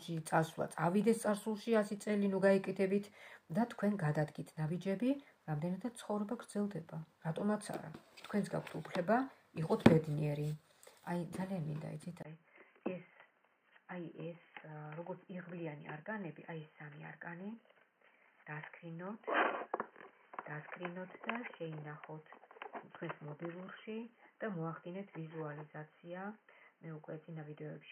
წასვლა, წავიდეს წარსულში 100 წელი, ნუ გაიკეთებით და თქვენ გადადგით ნავიჯები, რამდენადაც ცხოვრება გრძელდება. რატომაც არა. თქვენს გაქვთ უფლება იყოთ ბედნიერი. აი ძალიან მინდა იცით, აი ეს აი ეს როგორც იღბლიანი არგანები, აი ეს სამი არგანი დასკრინოთ. დასკრინოთ და შეინახოთ თქვენს მობილურში და მოახდინეთ ვიზუალიზაცია. მე უკვე წინა ვიდეოებში